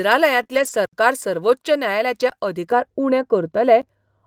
इज्रायलांतलें सरकार सर्वोच्च न्यायालयाचे अधिकार उणें करतले अशें